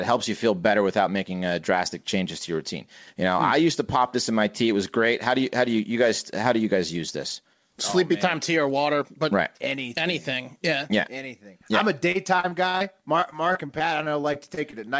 helps you feel better without making uh, drastic changes to your routine. You know, hmm. I used to pop this in my tea; it was great. How do you how do you you guys how do you guys use this? Oh, sleepy oh, time tea or water, but right. anything. Anything. Yeah. Yeah. Anything. Yeah. I'm a daytime guy. Mark, Mark and Pat, I know like to take it at night,